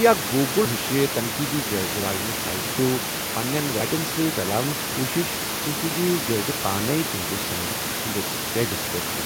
یا گوٗگٕل ہِشہٕ تنٛقیٖدی جٲیزٕ واجنہِ سایٹہٕ کٔرِو پنٛنیٚن ویٚبسایٹَن سۭتۍ رَلاونٕچ کوٗشِش تنقیٖدی جٲیزٕ پانَے تُہٕنٛدِس صندن ہِنٛدِس پٖیجَس پیٚٹھ ظٲہِر